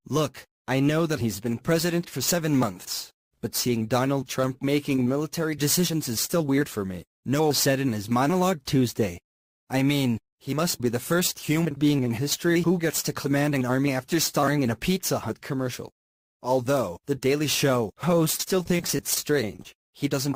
Look, I know that he's been president for seven months, but seeing Donald Trump making military decisions is still weird for me, Noah said in his monologue Tuesday. I mean, he must be the first human being in history who gets to command an army after starring in a Pizza Hut commercial. Although The Daily Show host still thinks it's strange, he doesn't